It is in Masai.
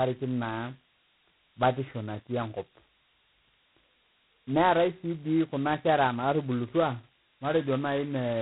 tengaraki naa batisho natii enkop. Neatae sii dii kuna kera naatubulutwa, matejo nai nee